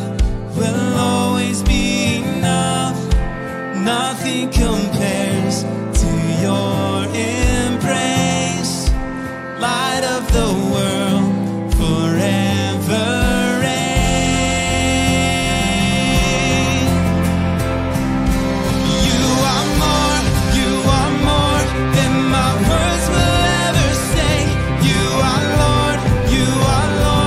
the way